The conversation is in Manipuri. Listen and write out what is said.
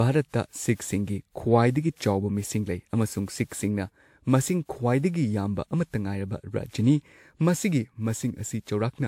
ꯚꯥꯔꯠꯇ ꯁꯤꯈꯁꯤꯡꯒꯤ ꯈ꯭ꯋꯥꯏꯗꯒꯤ ꯆꯥꯎꯕ ꯃꯤꯁꯤꯡ ꯂꯩ ꯑꯃꯁꯨꯡ ꯁꯤꯈꯁꯤꯡꯅ ꯃꯁꯤꯡ ꯈ꯭ꯋꯥꯏꯗꯒꯤ ꯌꯥꯝꯕ ꯑꯃꯠꯇ ꯉꯥꯏꯔꯕ ꯔꯥꯖ꯭ꯌꯥꯅꯤ꯫ ꯃꯁꯤꯒꯤ ꯃꯁꯤꯡ ꯑꯁꯤ ꯆꯥꯎꯔꯥꯛꯅ